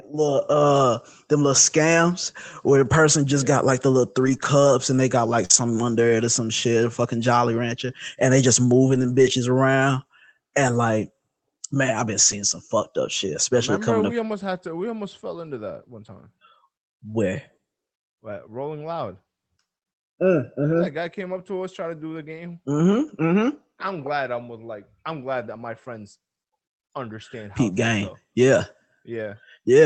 little uh them little scams where the person just got like the little three cups and they got like some under it or some shit, a fucking Jolly Rancher, and they just moving them bitches around and like man, I've been seeing some fucked up shit, especially Remember, coming. We up- almost had to. We almost fell into that one time. Where? What? Rolling Loud. Uh, uh-huh. That guy came up to us, trying to do the game. Mm-hmm. Mm-hmm. I'm glad I'm with like. I'm glad that my friends understand peep game. Yeah, yeah, yeah.